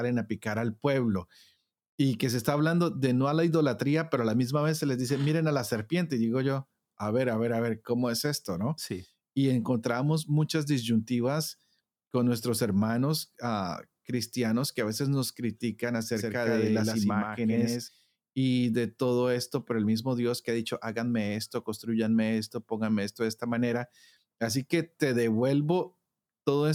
salen a picar al pueblo y que se está hablando de no a la idolatría, pero a la misma vez se les dice, miren a la serpiente. Y digo yo, a ver, a ver, a ver, ¿cómo es esto, no? Sí. Y encontramos muchas disyuntivas con nuestros hermanos ah, cristianos que a veces nos critican acerca de las imágenes y de todo esto, pero el mismo Dios que ha dicho, háganme esto, construyanme esto, pónganme esto de esta manera. Así que te devuelvo todo